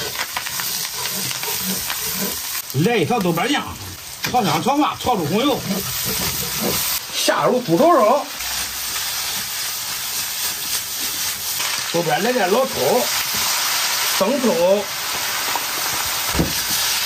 来一勺豆瓣酱，炒香炒花，炒出红油，下入猪头肉，后边来点老抽、生抽，